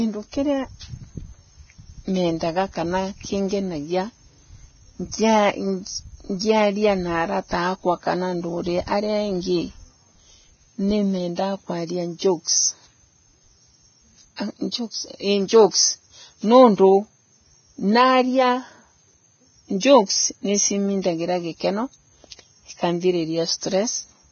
Kindu kiria mendaga. kana kinaengia ngiaria na arata akwa kana andu aria engii nimenda kwaria jokes niundu naria jokes. nicimindagira gikeno ikathiriria stress